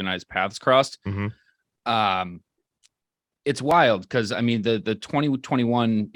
and I's paths crossed. Mm-hmm. Um, it's wild because I mean the the 2021,